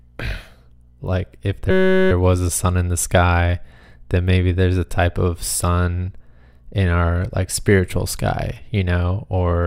like if there was a sun in the sky then maybe there's a type of sun in our like spiritual sky you know or